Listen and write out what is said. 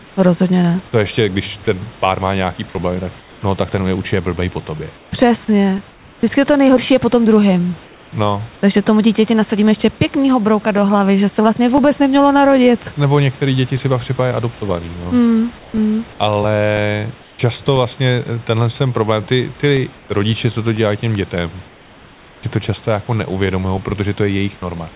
rozhodně ne. To ještě, když ten pár má nějaký problém, tak no, tak ten je určitě blbej po tobě. Přesně. Vždycky to nejhorší je po tom druhém. No. Takže tomu dítěti nasadíme ještě pěknýho brouka do hlavy, že se vlastně vůbec nemělo narodit. Nebo některé děti třeba připadají adoptovaný, no. Mm, mm. Ale často vlastně eh, tenhle ten problém, ty, ty rodiče, co to dělají těm dětem, si to často jako neuvědomují, protože to je jejich norma.